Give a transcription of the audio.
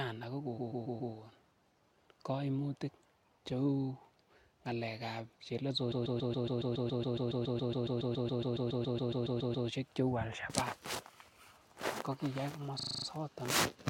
anan kogonon kaimutik cheu ngalekab chelososiek cheu Al shababb ko kiyai komasato